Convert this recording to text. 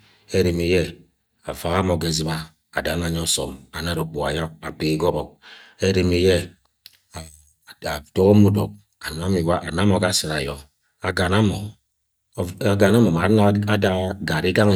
erimi ye avaga mo ga ezɨ̃ba adana anyi osom anara okpuga ayo apigi ga obok, erimi ye ad-adogo mọ udog ama mo iwa ama amamo ga so-od ayo adana mo ov-ma ana-ada gari gang nwe